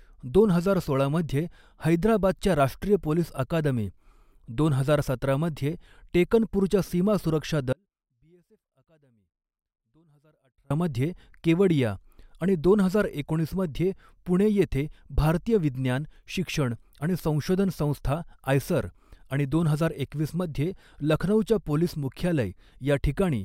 दोन हजार सोळा मध्ये हैदराबादच्या राष्ट्रीय पोलीस अकादमी, दोन हजार सतरा मध्ये टेकनपूरच्या सीमा सुरक्षा दल मध्ये केवडिया आणि दोन हजार एकोणीस मध्ये पुणे येथे भारतीय विज्ञान, शिक्षण आणि संशोधन संस्था आयसर आणि दोन हजार एकवीस मध्ये लखनौच्या पोलिस मुख्यालय या ठिकाणी